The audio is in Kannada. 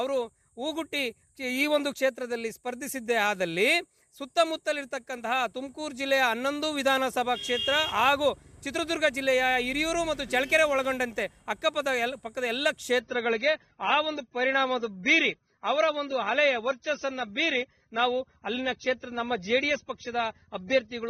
ಅವರು ಹೂಗುಟ್ಟಿ ಈ ಒಂದು ಕ್ಷೇತ್ರದಲ್ಲಿ ಸ್ಪರ್ಧಿಸಿದ್ದೇ ಆದಲ್ಲಿ ಸುತ್ತಮುತ್ತಲಿರ್ತಕ್ಕಂತಹ ತುಮಕೂರು ಜಿಲ್ಲೆಯ ಹನ್ನೊಂದು ವಿಧಾನಸಭಾ ಕ್ಷೇತ್ರ ಹಾಗೂ ಚಿತ್ರದುರ್ಗ ಜಿಲ್ಲೆಯ ಹಿರಿಯೂರು ಮತ್ತು ಚಳ್ಳಕೆರೆ ಒಳಗೊಂಡಂತೆ ಅಕ್ಕಪಕ್ಕ ಎಲ್ಲ ಪಕ್ಕದ ಎಲ್ಲ ಕ್ಷೇತ್ರಗಳಿಗೆ ಆ ಒಂದು ಪರಿಣಾಮದ ಬೀರಿ ಅವರ ಒಂದು ಹಲೆಯ ವರ್ಚಸ್ಸನ್ನು ಬೀರಿ ನಾವು ಅಲ್ಲಿನ ಕ್ಷೇತ್ರ ನಮ್ಮ ಜೆ ಡಿ ಎಸ್ ಪಕ್ಷದ ಅಭ್ಯರ್ಥಿಗಳು